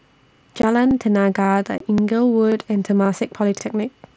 Jalan Tenaga The Inglewood and Temasek Polytechnic